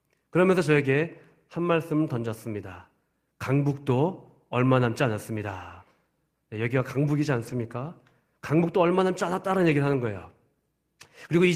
그러면서 저에게 한 말씀 던졌습니다. 강북도 얼마 남지 않았습니다. 네, 여기가 강북이지 않습니까? 강북도 얼마 남지 않았다는 얘기를 하는 거예요. 그리고